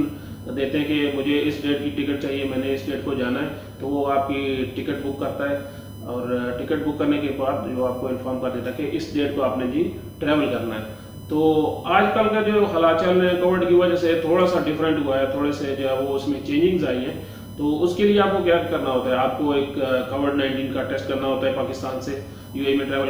देते हैं कि मुझे इस डेट की टिकट चाहिए मैंने इस डेट को जाना है तो वो आपकी टिकट बुक करता है और टिकट बुक करने के बाद जो आपको इन्फॉर्म कर देता है कि इस डेट को आपने जी ट्रैवल करना है तो आजकल का जो हलाचल कोविड की वजह से थोड़ा सा डिफरेंट हुआ है थोड़े से जो है वो उसमें चेंजिंग्स आई है तो उसके लिए आपको क्या करना होता है आपको एक कोविड नाइन्टीन का टेस्ट करना होता है पाकिस्तान से यू में ट्रैवल